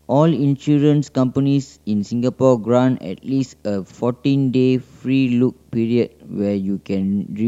all insurance companies in Singapore grant at least a fourteen day free look period where you can